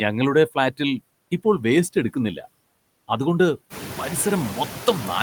ഞങ്ങളുടെ ഫ്‌ളാറ്റില്‍ ഇപ്പോള്‍ വേസ്റ്റ് എടുക്കുന്നില്ല, അതുകൊണ്ട് പരിസരം മൊത്തം